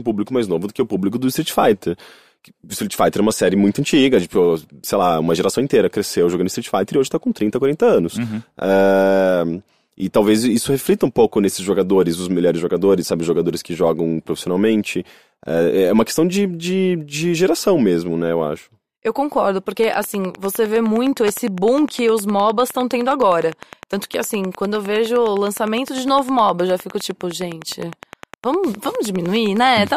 um público mais novo do que o público do Street Fighter. Street Fighter é uma série muito antiga, tipo, sei lá, uma geração inteira cresceu jogando Street Fighter e hoje tá com 30, 40 anos. Uhum. Uh, e talvez isso reflita um pouco nesses jogadores, os melhores jogadores, sabe, jogadores que jogam profissionalmente. Uh, é uma questão de, de, de geração mesmo, né, eu acho. Eu concordo, porque assim, você vê muito esse boom que os MOBAs estão tendo agora. Tanto que assim, quando eu vejo o lançamento de novo MOBA, eu já fico tipo, gente, vamos, vamos diminuir, né? Tá,